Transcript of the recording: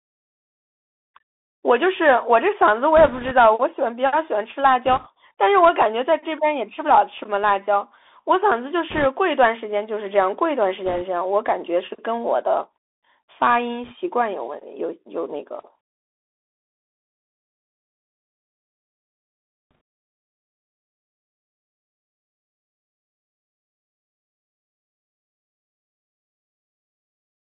我就是我这嗓子我也不知道，我喜欢比较喜欢吃辣椒，但是我感觉在这边也吃不了什么辣椒，我嗓子就是过一段时间就是这样，过一段时间这样，我感觉是跟我的发音习惯有问有有那个，